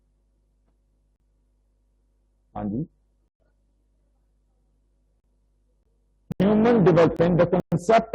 Anji. Human development, the concept